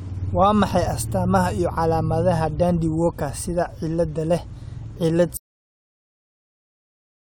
Waa maxay astaamaha iyo calaamadaha Dandy Walker sida cilladda leh cillad